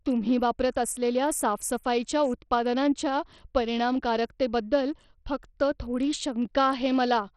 तुम्ही वापरत असलेल्या साफसफाईच्या उत्पादनांच्या परिणामकारकतेबद्दल फक्त थोडी शंका आहे मला.